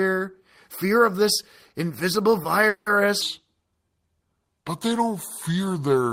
fear, fear of this invisible virus. But they don't fear their